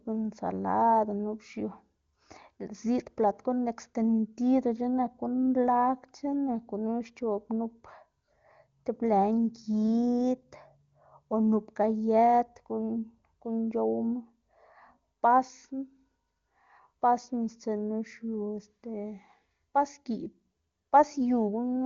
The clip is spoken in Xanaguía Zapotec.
ensalada nup xiu. Diꞌltsa ziꞌd plat guꞌn extendidoc̲h̲a nak guꞌn nlagc̲h̲a nak gunu xc̲h̲oꞌb nup tib blë ngid o nup gayet, guꞌn guꞌn c̲h̲owma, basna bas c̲h̲uꞌnnstsiꞌnma, yu bas giꞌb bas yu gunu